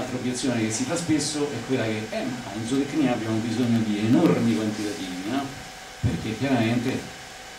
l'altra obiezione che si fa spesso è quella che eh, ma in zootecnia abbiamo bisogno di enormi quantitativi, no? perché chiaramente